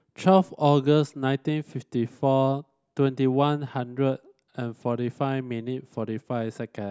twelve August nineteen fifty four twenty One Hundred and forty five minute forty five second